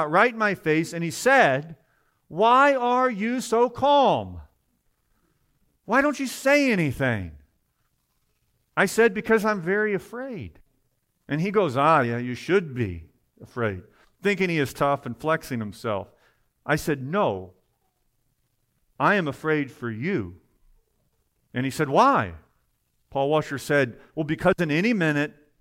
right in my face and he said, Why are you so calm? Why don't you say anything? I said, Because I'm very afraid. And he goes, Ah, yeah, you should be afraid, thinking he is tough and flexing himself. I said, No, I am afraid for you. And he said, Why? Paul Washer said, Well, because in any minute